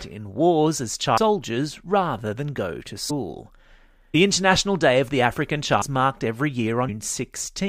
in wars as child soldiers rather than go to school. The International Day of the African Child is marked every year on June 16